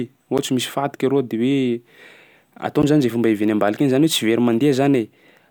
ohatsy misy fatiky arô de hoe ataony zany zay fomba iaviany ambaliky igny zany hoe tsy very mandeha zany e.